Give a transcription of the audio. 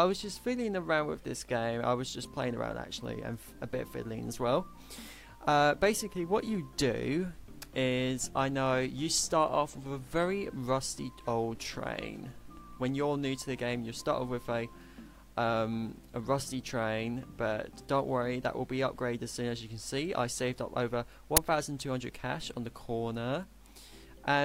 was just fiddling around with this game. I was just playing around actually, and a bit fiddling as well. Uh, basically, what you do is, I know you start off with a very rusty old train. When you're new to the game, you start off with a um, a rusty train, but don't worry, that will be upgraded as soon as you can see. I saved up over 1,200 cash on the corner.